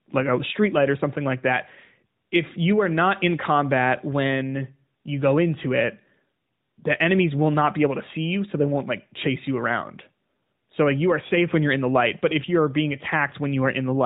like a street light or something like that, if you are not in combat when you go into it, the enemies will not be able to see you, so they won't like chase you around. So like you are safe when you're in the light, but if you are being attacked when you are in the